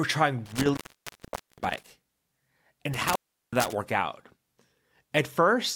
trying And work out? At first,